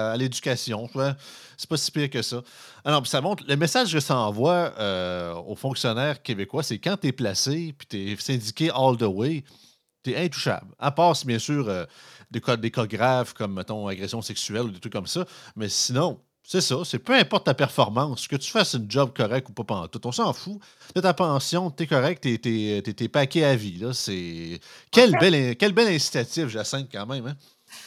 l'éducation. C'est pas si pire que ça. Alors, ah ça montre, le message que ça envoie euh, aux fonctionnaires québécois, c'est quand t'es placé, puis t'es syndiqué all the way, t'es intouchable. À part, bien sûr, euh, des, des cas graves comme, mettons, agression sexuelle ou des trucs comme ça. Mais sinon, c'est ça, c'est peu importe ta performance, que tu fasses une job correct ou pas Tout on s'en fout. De ta pension, tu es correct, t'es, es t'es, paquet à vie. Là. C'est... Quelle, belle, quelle belle incitative, Jacinthe, quand même. Hein?